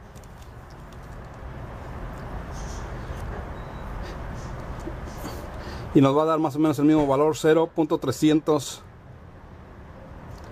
y nos va a dar más o menos el mismo valor 0.300